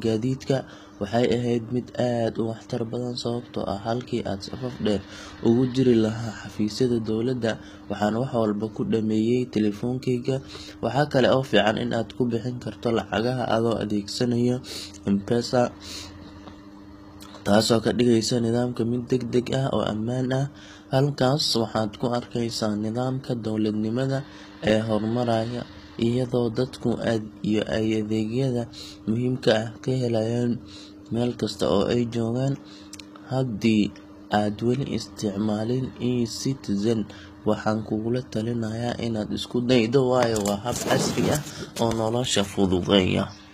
gaadiidka. Waxay ahayd mid aad u waxtar badan, sababtoo ah halkii aan safaf dheer ugu jirilahaa xafiisyada dowladda, waxaan wax walba ku dhammeeyay telefoonkeyga. Waxaa kale oo fiican in aad ku bixin karto lacagaha adoo adeegsanaya M-Pesa, taasoo ka dhigeysa nidaamka mid degdeg ah oo ammaan ah. Halkaas waxaad ku arkeysaa nidaamka dowladnimada ee horumaraya, iyadoo dadku ay adeegyada muhiimka ah ka helayaan meel kasta oo ay joogaan. Haddii aad wali isticmaalin e-Citizen, waxaan kugula talinayaa inaad isku daydo, waayo waa hab casri ah oo nolosha fududeeya.